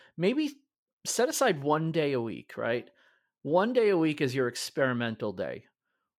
Maybe set aside one day a week, right? one day a week is your experimental day